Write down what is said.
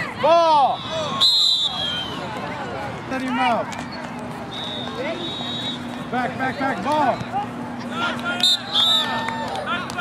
Set him up. Back, back, back, ball.